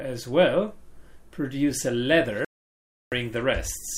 as well. Produce a leather during the rests.